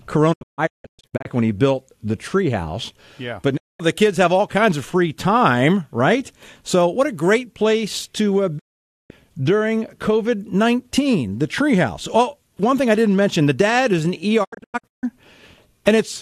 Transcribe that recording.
coronavirus back when he built the treehouse. Yeah. But the kids have all kinds of free time, right? So what a great place to uh, during COVID nineteen. The treehouse. Oh, one thing I didn't mention: the dad is an ER doctor, and it's